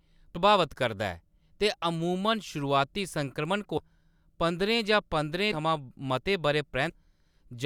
प्रभावत करदा ऐ ते अमूमन शुरुआती संक्रमण पंदरें जां पंजरें थमां मते बʼरें परैंत्त